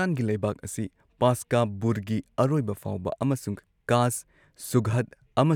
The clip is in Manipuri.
ꯂꯩꯕꯥꯛ ꯑꯁꯤ, ꯄꯥꯁꯀꯥꯕꯨꯔꯒꯤ ꯑꯔꯣꯏꯕ ꯐꯥꯎꯕ ꯑꯃꯁꯨꯡ ꯀꯥꯁ, ꯁꯨꯘꯗ